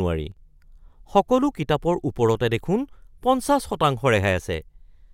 নোৱাৰি! সকলো কিতাপৰ ওপৰতে দেখোন পঞ্চাশ শতাংশ ৰেহাই আছে।